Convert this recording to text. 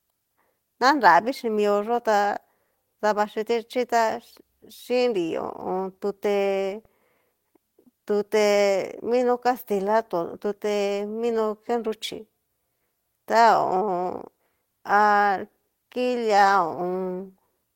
nanravii xhi mio yó tá davaxhichí ta xhinri ho o on. tute tute mino kastila, tute mino ke nruchíi ta ho o on. a ki lia ho o on.